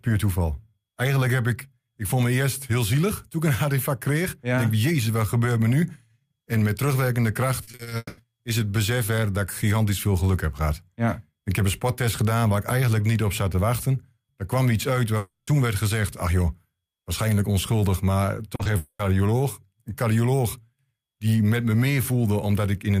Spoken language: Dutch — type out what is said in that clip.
puur toeval. Eigenlijk heb ik, ik vond me eerst heel zielig toen ik een hartinfarct kreeg. Ja. Ik jezus, wat gebeurt me nu? En met terugwerkende kracht eh, is het besef er dat ik gigantisch veel geluk heb gehad. Ja. Ik heb een sporttest gedaan waar ik eigenlijk niet op zat te wachten. Er kwam iets uit toen werd gezegd, ach joh, waarschijnlijk onschuldig, maar toch even cardioloog. Een cardioloog die met me meevoelde omdat ik in een